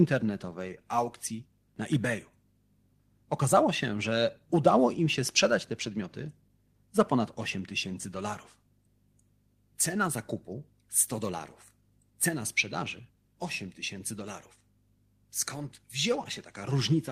internetowej aukcji na eBayu. Okazało się, że udało im się sprzedać te przedmioty za ponad 8 tysięcy dolarów. Cena zakupu 100 dolarów, cena sprzedaży 8 tysięcy dolarów skąd wzięła się taka różnica